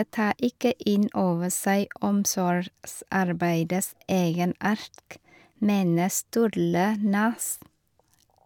tar ikke inn over seg omsorgsarbeidets egenart, mener Sturle Næss.